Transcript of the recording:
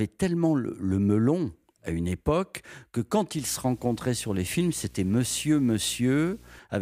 tellement le melon à une époque que quand ils se rencontraient sur les films, c'était monsieur, monsieur,